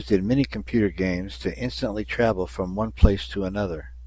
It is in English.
in many computer games to instantly travel from one place to another.